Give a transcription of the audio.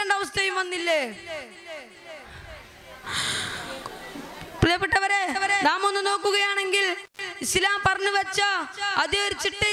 അവസ്ഥയും വന്നില്ലേ പ്രിയപ്പെട്ടവരെ നാം ഒന്ന് നോക്കുകയാണെങ്കിൽ ഇസ്ലാം പറഞ്ഞു വെച്ച അതേ ഒരു ചിട്ടയിലേക്ക്